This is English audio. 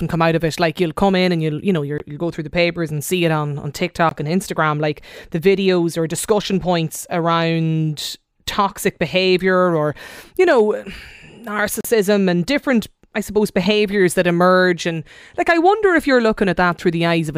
come out of it, like you'll come in and you'll you know you will go through the papers and see it on on TikTok and Instagram, like the videos or discussion points around toxic behavior or you know narcissism and different I suppose, behaviours that emerge. And like, I wonder if you're looking at that through the eyes of a